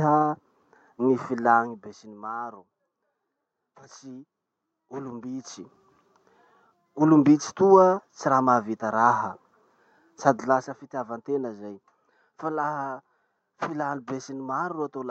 ny filàn'ny be sy ny maro fa tsy olom-bitsy. Olom-bitsy toa tsy raha mahavita raha sady lasa fitiavan-tena zay. Fa laha filan'ny be sy ny maro ro atao